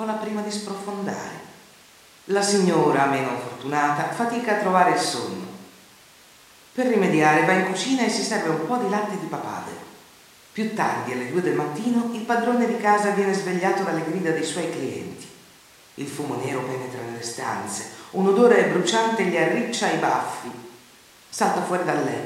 prima di sprofondare. La signora, meno fortunata, fatica a trovare il sonno. Per rimediare va in cucina e si serve un po' di latte di papavero. Più tardi, alle due del mattino, il padrone di casa viene svegliato dalle grida dei suoi clienti. Il fumo nero penetra nelle stanze, un odore bruciante gli arriccia i baffi. Salta fuori dal letto,